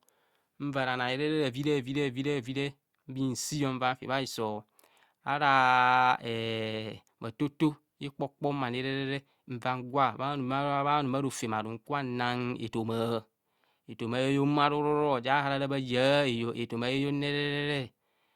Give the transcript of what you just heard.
nva ranai re ravi, ravi ravi re bhisi nfi bhaiso ara bhato to ikpokpo mani re re re nva ngwa, bhanuma rotem aru nku bhanang etoma, etoma aeyo ru ru ru, ja ahara bhaya etoma ayo